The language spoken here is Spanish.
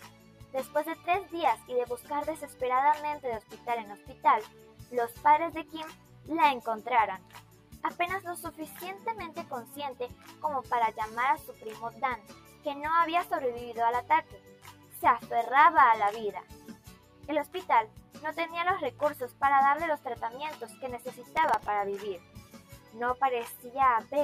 Después de tres días y de buscar desesperadamente de hospital en hospital, los padres de Kim la encontraron apenas lo suficientemente consciente como para llamar a su primo Dan, que no había sobrevivido al ataque. Se aferraba a la vida. El hospital no tenía los recursos para darle los tratamientos que necesitaba para vivir. No parecía haber